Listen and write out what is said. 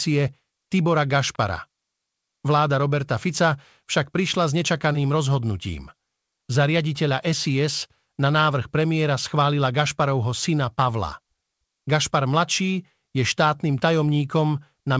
Tibora Gašpara. Vláda Roberta Fica však prišla s nečakaným rozhodnutím. Za riaditeľa SIS na návrh premiéra schválila Gašparovho syna Pavla. Gašpar mladší je štátnym tajomníkom na